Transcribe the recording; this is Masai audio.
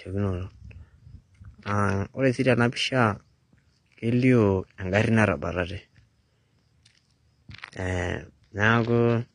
tesiokinoto. naa ore sii tena pisha kelio egari natabatate. neeku